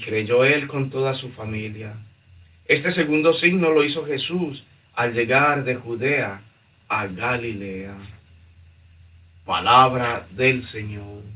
creyó él con toda su familia. Este segundo signo lo hizo Jesús al llegar de Judea a Galilea. Palabra del Señor.